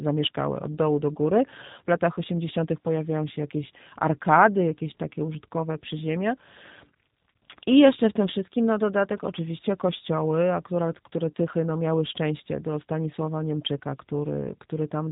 zamieszkałe od dołu do góry. W latach 80. pojawiają się jakieś arkady, jakieś takie użytkowe przyziemia. I jeszcze w tym wszystkim na dodatek oczywiście kościoły, akurat, które Tychy no, miały szczęście do Stanisława Niemczyka, który, który tam